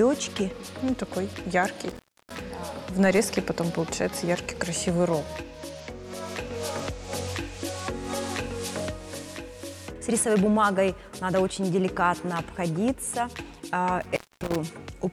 кулечки. Ну, такой яркий. В нарезке потом получается яркий красивый ролл. С рисовой бумагой надо очень деликатно обходиться. А,